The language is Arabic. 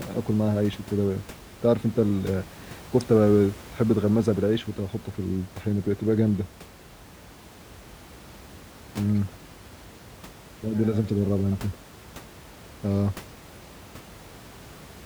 اكل معاها عيش وكده تعرف انت الكفته بقى بتحب تغمزها بالعيش وتحطه في الطحينه بتبقى جامده امم لا، دي لازم تجربها انت اه